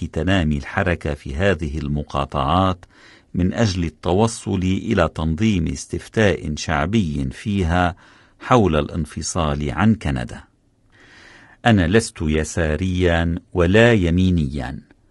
تنامي الحركه في هذه المقاطعات من اجل التوصل الى تنظيم استفتاء شعبي فيها حول الانفصال عن كندا انا لست يساريا ولا يمينيا